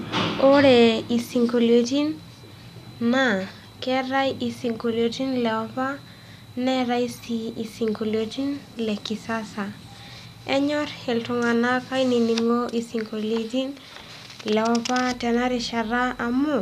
Ore isinkoliotin naa keatai isinkoliotin le opa neatai sii isinkoliotin le kisasa. Enyor iltung'ana isinkoliotin le opa tenarishata, amu